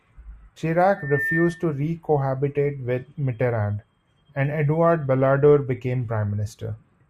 Chirac refused to re-cohabitate with Mitterrand, and Edouard Balladur became prime minister.